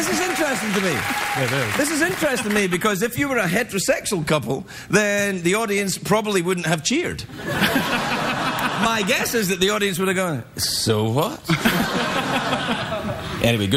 This is interesting to me. It is. This is interesting to me because if you were a heterosexual couple, then the audience probably wouldn't have cheered. My guess is that the audience would have gone, so what? Anyway, good